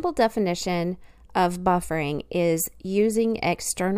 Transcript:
definition of buffering is using external